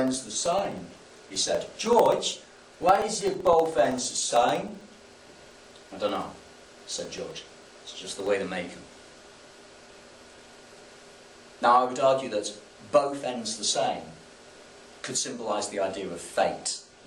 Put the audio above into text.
Bovein's the same. he said. George, why is your both ends the same? I don't know, said George. It's just the way they make them. Now, I would argue that both ends the same could symbolise the idea of fate.